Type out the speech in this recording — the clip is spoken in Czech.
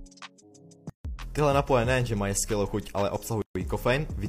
Tyhle napoje nejenže že mají skvělou chuť, ale obsahují kofein,